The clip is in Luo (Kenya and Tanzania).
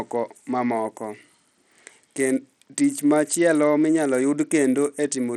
mamoko. Tich machielo minyalo yud kendo etimo